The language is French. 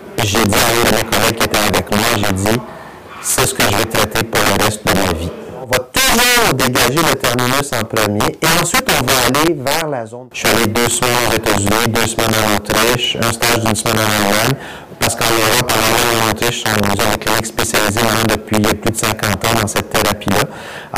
j'ai dit à une de mes collègues qui était avec moi, j'ai dit, c'est ce que je vais traiter pour le reste de ma vie. On va toujours dégager le terminus en premier et ensuite on va aller vers la zone. Je suis allé deux semaines aux États-Unis, deux semaines en Autriche, un stage d'une semaine en Allemagne parce qu'en Europe, en Allemagne et en Autriche, ils ont des cliniques spécialisées maintenant depuis plus de 50 ans dans cette thérapie-là.